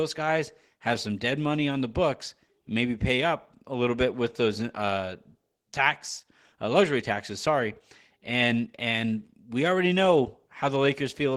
those guys, have some dead money on the books, maybe pay up a little bit with those uh, tax uh, luxury taxes. Sorry, and and we already know how the Lakers feel